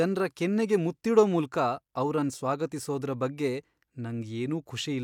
ಜನ್ರ ಕೆನ್ನೆಗೆ ಮುತ್ತಿಡೊ ಮೂಲ್ಕ ಅವ್ರನ್ ಸ್ವಾಗತಿಸೋದ್ರ ಬಗ್ಗೆ ನಂಗ್ ಏನು ಖುಷಿ